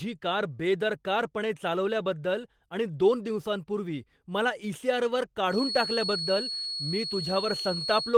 car बेदरकारपणे चालवल्याबद्दल आणि दोन दिवसांपूर्वी मला ईसीआरवर काढून टाकल्याबद्दल मी तुझ्यावर संतापलो